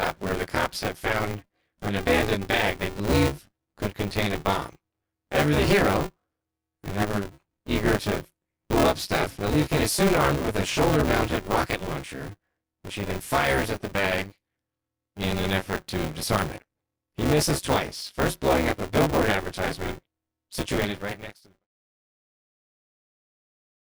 stop where the cops have found an abandoned bag they believe could contain a bomb. Ever the hero, and ever eager to blow up stuff, Nalivkin is soon armed with a shoulder mounted rocket launcher, which he then fires at the bag in an effort to disarm it. He misses twice, first blowing up a billboard advertisement situated right next to the bus stop that's promoting Russia's